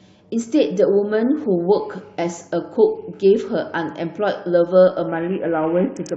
instead the woman who worked as a cook gave her unemployed lover a allowance to